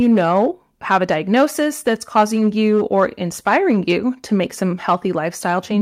you know have a diagnosis that's causing you or inspiring you to make some healthy lifestyle